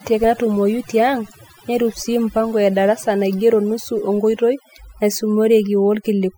Tech: Naatumoyu tiang', netum sii mpango edarasa naigero nusu onkoitoi naisumisoreki, workiliku